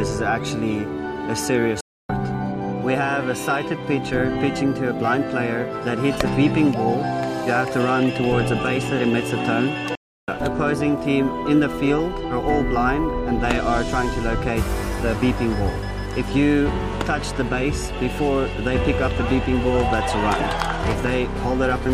is actually a serious We have a sighted pitcher pitching to a blind player that hits a beeping ball you have to run towards a base that emits a tone. opposing team in the field are all blind and they are trying to locate the beeping ball. If you touch the base before they pick up the beeping ball, that's a run. If they hold it up in